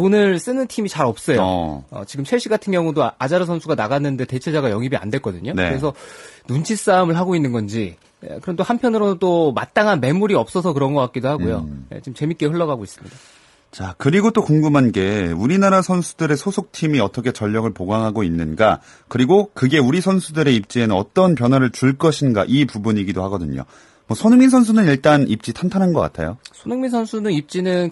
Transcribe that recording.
돈을 쓰는 팀이 잘 없어요. 어. 어, 지금 첼시 같은 경우도 아, 아자르 선수가 나갔는데 대체자가 영입이 안 됐거든요. 네. 그래서 눈치 싸움을 하고 있는 건지 예, 그럼 또 한편으로는 또 마땅한 매물이 없어서 그런 것 같기도 하고요. 음. 지금 재밌게 흘러가고 있습니다. 자, 그리고 또 궁금한 게 우리나라 선수들의 소속팀이 어떻게 전력을 보강하고 있는가, 그리고 그게 우리 선수들의 입지에는 어떤 변화를 줄 것인가 이 부분이기도 하거든요. 뭐 손흥민 선수는 일단 입지 탄탄한 것 같아요. 손흥민 선수는 입지는